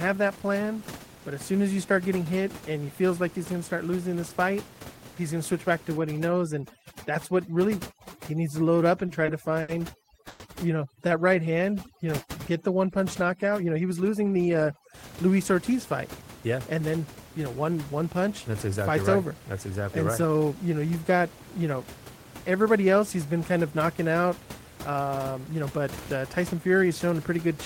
have that plan, but as soon as you start getting hit and he feels like he's going to start losing this fight, he's going to switch back to what he knows, and that's what really he needs to load up and try to find you know that right hand, you know, get the one punch knockout. You know, he was losing the uh, Luis Ortiz fight. Yeah, and then you know one one punch. That's exactly fight's right. over. That's exactly and right. And so you know you've got you know everybody else he's been kind of knocking out. Um, you know, but uh, Tyson Fury has shown a pretty good